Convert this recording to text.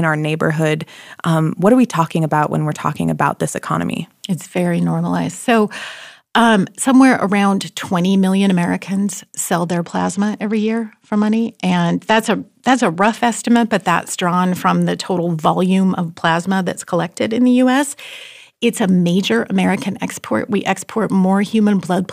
our neighborhood. Um, what are we talking about when we're talking about this economy? It's very normalized. So, um, somewhere around 20 million Americans sell their plasma every year for money, and that's a that's a rough estimate, but that's drawn from the total volume of plasma that's collected in the U.S. It's a major American export. We export more human blood